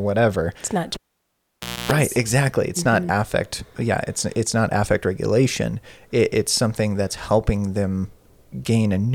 whatever. It's not Right, exactly. It's mm-hmm. not affect. Yeah, it's it's not affect regulation. It, it's something that's helping them gain a new